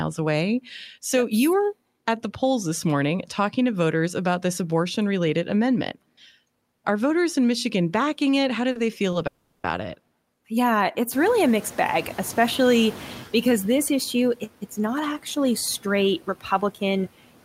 miles away. So you were at the polls this morning talking to voters about this abortion related amendment. Are voters in Michigan backing it? How do they feel about it? Yeah, it's really a mixed bag, especially because this issue it's not actually straight Republican